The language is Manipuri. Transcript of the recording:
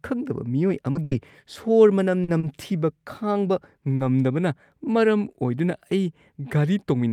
ꯁꯛꯈꯪꯗꯕ ꯃꯤꯑꯣꯏ ꯑꯃꯒꯤ ꯁꯣꯔ ꯃꯅꯝ ꯅꯝꯊꯤꯕ ꯈꯥꯡꯕ ꯉꯝꯗꯕꯅ ꯃꯔꯝ ꯑꯣꯏꯗꯨꯅ ꯑꯩ ꯒꯥꯔꯤ ꯇꯣꯡꯃꯤꯟꯅꯕ